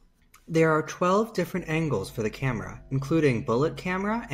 There are twelve different angles for the camera, including "bullet-camera"